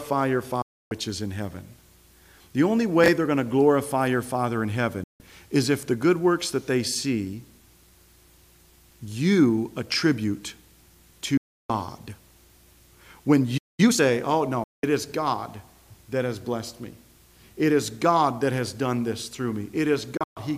your Father which is in heaven. The only way they're going to glorify your Father in heaven is if the good works that they see you attribute to God. When you say, oh no, it is God that has blessed me. It is God that has done this through me. It is God. He